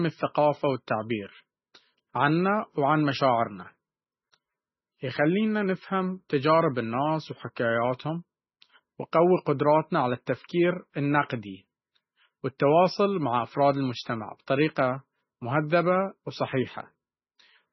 الثقافة والتعبير عنا وعن مشاعرنا. يخلينا نفهم تجارب الناس وحكاياتهم، ويقوي قدرتنا على التفكير النقدي والتواصل معى أفراد المجتمع بطريقة مهذبة وصحيحة